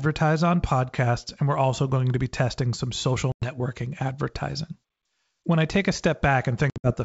advertise on podcasts, and we're also going to be testing some social networking advertising. When I take a step back and think about the